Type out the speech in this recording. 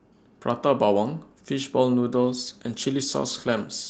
Prata Bawang Fish Ball Noodles and Chilli Sauce Clams